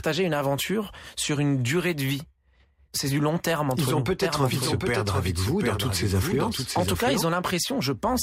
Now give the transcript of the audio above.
partager une aventure sur une durée de vie. C'est du long terme entre Ils ont peut-être envie de se perdre avec vous dans toutes ces influences. En tout cas, ils ont l'impression, je pense,